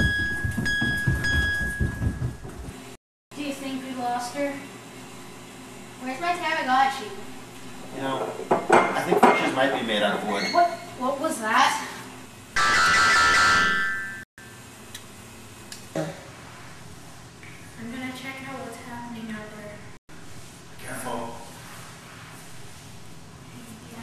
think we lost her? Where's my Tamagotchi? You know, I think fishes might be made out of wood. What? What was that?